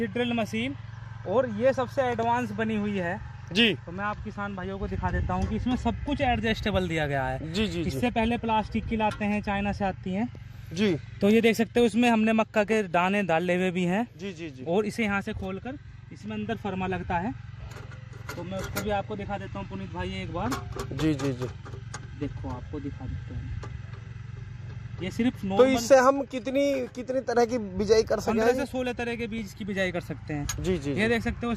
seed drill machine और ये सबसे एडवांस बनी हुई है जी तो मैं आप किसान भाइयों को दिखा देता हूँ कि इसमें सब कुछ एडजस्टेबल दिया गया है जी जी इससे पहले प्लास्टिक की लाते हैं चाइना से आती हैं जी तो ये देख सकते हैं इसमें हमने मक्का के दाने डाले हुए भी हैं जी जी जी और इसे यहाँ से खोलकर इसमें अंदर फर्मा लगता है तो मैं उसको भी आपको दिखा देता हूँ पुनीत भाई एक बार जी जी जी देखो आपको दिखा देते हैं ये सिर्फ तो इससे हम कितनी कितनी तरह की बिजाई कर सकते हैं सोलह तरह के बीज की बिजाई कर सकते हैं जी जी ये देख सकते हो